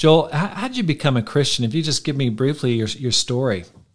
Joel, how did you become a Christian? If you just give me briefly your, your story.